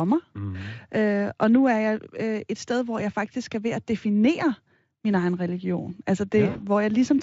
mig. Mm. Øh, og nu er jeg øh, et sted, hvor jeg faktisk er ved at definere min egen religion. Altså, det, ja. hvor jeg ligesom